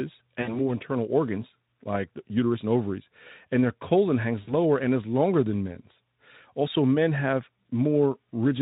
and internal organs, like the uterus and ovaries, and their colon hangs lower and is longer than men's. Also, men have more rigid